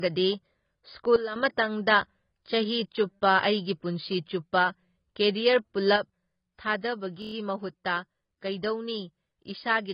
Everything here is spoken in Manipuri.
ꯍꯥꯏꯔꯒꯗꯤ ꯁ꯭ꯀꯨꯜ ꯑꯃꯇꯪꯗ ꯆꯥꯍꯤ ꯆꯨꯞꯄ ꯑꯩꯒꯤ ꯄꯨꯟꯁꯤ ꯆꯨꯞꯄ ꯀꯦꯔꯤꯌꯔ ꯄꯨꯜꯂꯞ ꯊꯥꯗꯕꯒꯤ ꯃꯥꯍꯨꯠꯇ ꯀꯩꯗꯧꯅꯤ ꯏꯁꯥꯒꯤꯗꯃꯛꯇ